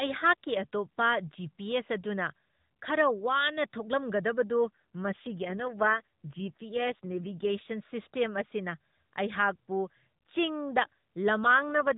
ꯑꯩꯍꯥꯛꯀꯤ ꯑꯇꯣꯞꯞ ꯖꯤ.ꯄꯤ.ꯑꯦꯁ ꯑꯗꯨꯅ ꯈꯔ ꯋꯥꯅ ꯊꯣꯛꯂꯝꯒꯗꯕꯗꯨ ꯃꯁꯤꯒꯤ ꯑꯅꯧꯕ G. P. S. Navigation system ꯑꯁꯤꯅ ꯑꯩꯍꯥꯛꯄꯨ ꯆꯤꯡꯗ ꯂꯝꯃꯥꯡꯅꯕꯗꯒꯤ